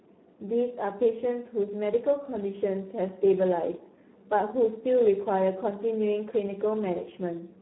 these are patients whose medical conditions has stabilised but who still require continuing clinical management